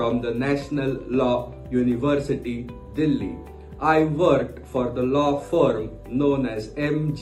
from the National Law University, Delhi. I worked for the law firm known as